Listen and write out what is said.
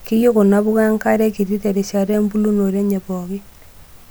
keyieu kuna puka enkare kiti terishata embulunoto enye pookin.